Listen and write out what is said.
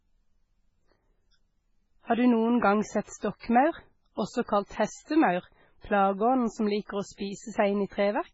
Har du noen gang sett stokkmaur, også kalt hestemaur, plageånden som liker å spise seg inn i treverket?